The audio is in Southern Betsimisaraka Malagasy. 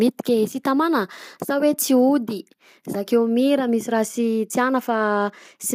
ee? Sy tamana sa hoe tsy hody zakay mi raha misy raha sy tiàgna fa sy